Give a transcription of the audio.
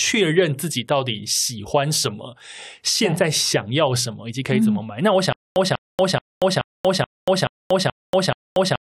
确认自己到底喜欢什么，现在想要什么，以及可以怎么买？那我想西